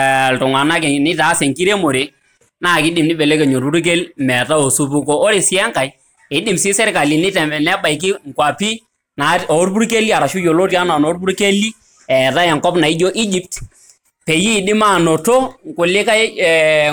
iltunganak a , nitaas enkiremore naa keidim nibelekeny orpukel metaa osupuko. Ore sii enkae eidim sii serkali nebaiki naa orpukeli ashu yioloti anaa inoorpukeli eetae enkop naijo Egypt peyie idim anoto kulikae